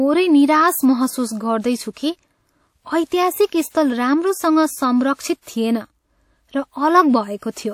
थोरै निराश महसुस गर्दैछु कि ऐतिहासिक स्थल राम्रोसँग संरक्षित थिएन र अलग भएको थियो।